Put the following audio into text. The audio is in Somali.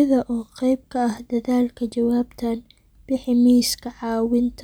Iyada oo qayb ka ah dadaalka jawaabtan, bixi miiska caawinta.